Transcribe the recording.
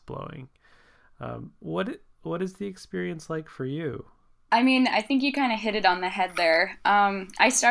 blowing um, what what is the experience like for you I mean, I think you kind of hit it on the head there. Um, I started